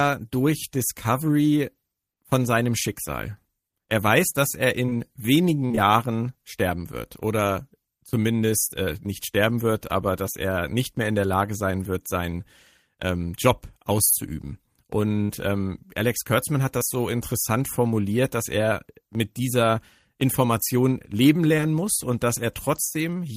durch Discovery von seinem Schicksal er weiß, dass er in wenigen Jahren sterben wird oder zumindest äh, nicht sterben wird, aber dass er nicht mehr in der Lage sein wird, seinen ähm, Job auszuüben. Und ähm, Alex Kurtzmann hat das so interessant formuliert, dass er mit dieser Information leben lernen muss und dass er trotzdem